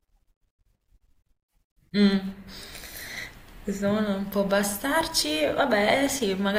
Mm. Questo mondo non può bastarci. Vabbè, sì, magari